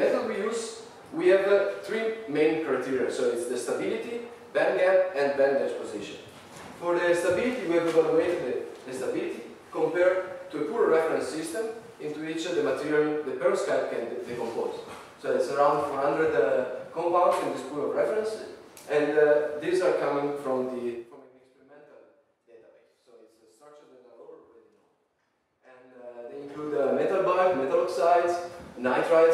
method we use, we have uh, three main criteria. So it's the stability, band gap, and band edge position. For the stability, we have evaluated the, stability compared to a poor reference system into which the material, the perovskite can de decompose. So it's around 400 uh, compounds in this pool of reference, and uh, these are coming from the from an experimental database. So it's structure that I already know, And uh, they include uh, metal bulk, metal oxides, nitrides,